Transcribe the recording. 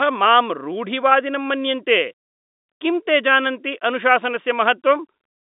माम् रूढिवादिनं मन्यन्ते! किं ते जानन्ति अनुशासनस्य महत्त्वम्?